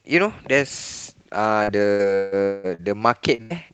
you know there's uh the the market there